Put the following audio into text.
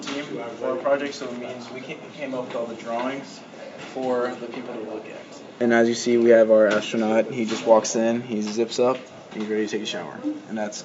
team for our project, so it means we came up with all the drawings for the people to look at. And as you see, we have our astronaut. He just walks in, he zips up, he's ready to take a shower. And that's